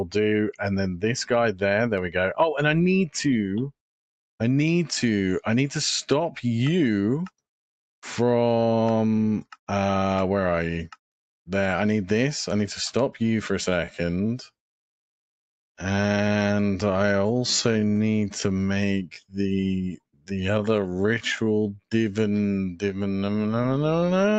do and then this guy there there we go oh and i need to i need to i need to stop you from uh where are you there i need this i need to stop you for a second and I also need to make the the other ritual divin divin